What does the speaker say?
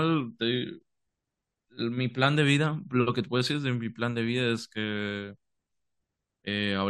te- Mi plan de vida, lo que te puedo decir de mi plan de vida es que eh, ahorita